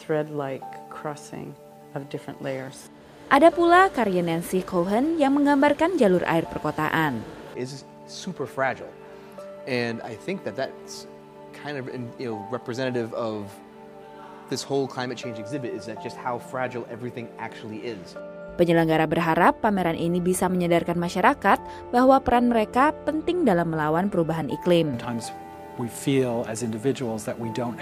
thread-like crossing of different layers. Ada pula karya Nancy Cohen yang menggambarkan jalur air perkotaan. It's super fragile, and I think that that's kind of you know representative of this whole climate change exhibit is that just how fragile everything actually is. Penyelenggara berharap pameran ini bisa menyadarkan masyarakat bahwa peran mereka penting dalam melawan perubahan iklim. Sometimes we feel as individuals that we don't